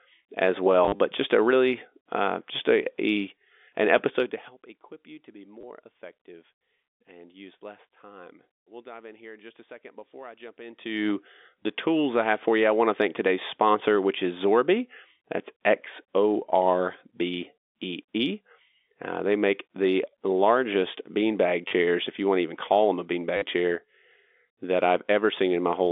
as well. But just a really, uh, just a, a an episode to help equip you to be more effective and use less time. We'll dive in here in just a second. Before I jump into the tools I have for you, I want to thank today's sponsor, which is Xorbee. That's X O R B E E. Uh, they make the largest beanbag chairs, if you want to even call them a beanbag chair, that I've ever seen in my whole